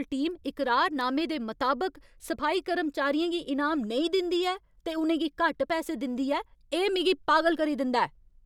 Team इकरारनामे दे मताबक सफाई कर्मचारियें गी इनाम नेईं दिंदी ऐ ते उ'नें गी घट्ट पैसे दिंदी ऐ, एह् मिगी पागल करी दिंदा ऐ ।